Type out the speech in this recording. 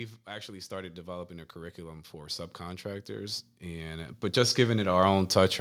have actually started developing a curriculum for subcontractors, and but just giving it our own touch,